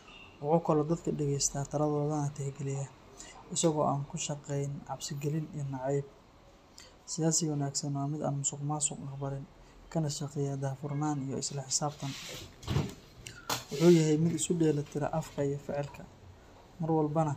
Wuxuu kaloo dadka dhegeystaa, taladoodana tixgeliyaa, isagoo aan ku shaqayn cabsi gelin iyo nacayb. Siyasiga wanaagsan waa mid aan musuqmaasuq aqbalin, kana shaqeeya daahfurnaan iyo isla xisaabtan. Wuxuu yahay mid isu dheellitira afka iyo ficilka, mar walbana